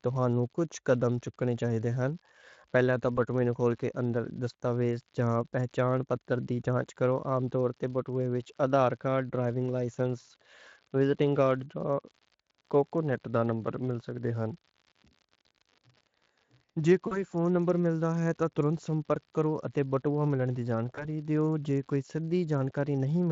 او۔ قدم چکنے چاہیدے نیں، پہلاں بٹوا کھولو تے اندر دے دستاویز ویکھو۔ شناختی کارڈ، آدھار کارڈ، ڈرائیونگ لائسنس تے وزٹنگ کارڈ چیک کرو۔ جے فون نمبر لبھ جاوے تاں فوراً رابطہ کرو تے بٹوا لبھن دی جانکاری دیو۔ جے سیدھی جانکاری نہ